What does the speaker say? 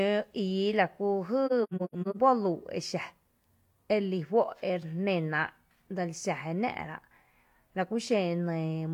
íí lakú jy mýyý boluu’ exa erelí juó’ ere jné náá’ dseli xa jé nⱥⱥ’ rá’, laku xen